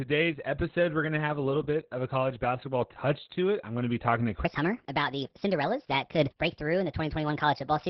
today's episode, we're going to have a little bit of a college basketball touch to it. I'm going to be talking to Chris Hummer about the Cinderellas that could break through in the 2021 college football